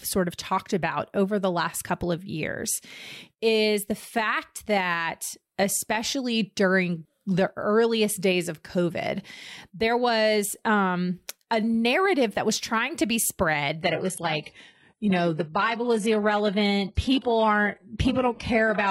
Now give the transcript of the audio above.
sort of talked about over the last couple of years, is the fact that, especially during the earliest days of COVID, there was um, a narrative that was trying to be spread that it was like, you know, the Bible is irrelevant. People aren't, people don't care